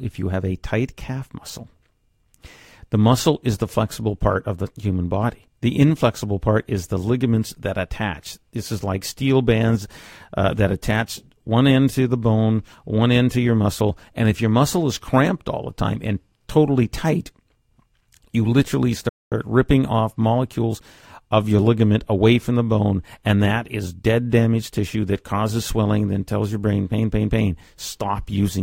If you have a tight calf muscle, the muscle is the flexible part of the human body. The inflexible part is the ligaments that attach. This is like steel bands uh, that attach one end to the bone, one end to your muscle. And if your muscle is cramped all the time and totally tight, you literally start ripping off molecules of your ligament away from the bone, and that is dead damaged tissue that causes swelling, then tells your brain, pain, pain, pain, stop using